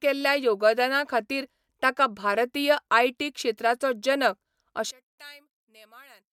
केल्ल्या योगदाना खातीर ताका 'भारतीय आयटी क्षेत्राचो जनक' अशें टायम नेमाळ्यान